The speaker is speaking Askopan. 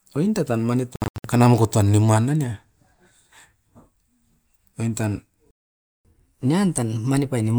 oinda tan mani tuan kana moko tuan nimuan nan nia, oin tan. Nian tan manip pai nimu